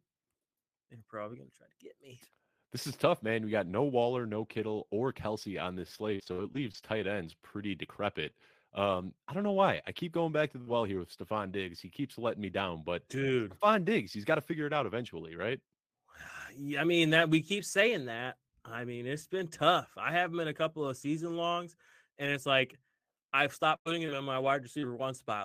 they're probably going to try to get me. This is tough, man. We got no Waller, no Kittle, or Kelce on this slate, so it leaves tight ends pretty decrepit. Um, I don't know why. I keep going back to the well here with Stefon Diggs. He keeps letting me down, but dude, Stefon Diggs, he's got to figure it out eventually, right? I mean that we keep saying that. I mean, it's been tough. I have him in a couple of season longs, and it's like I've stopped putting him in my wide receiver one spot.